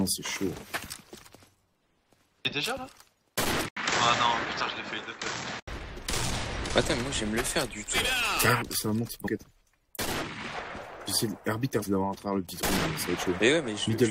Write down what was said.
c'est chaud. Et déjà là ah non, putain, je l'ai fait deux fois. Attends, moi j'aime le faire du toit. C'est un monte, banquette. J'essaie de... Arbitre, arbitre, essayer d'avoir un travers le petit trou, là, ça va être chaud. Mais eh ouais, mais je, middle, je